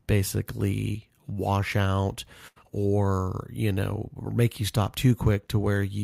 basically wash out or you know make you stop too quick to where